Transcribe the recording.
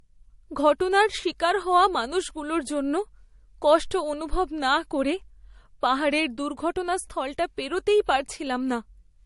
ঘটনার শিকার হওয়া মানুষগুলোর জন্য কষ্ট অনুভব না করে পাহাড়ের দুর্ঘটনাস্থলটা পেরোতেই পারছিলাম না।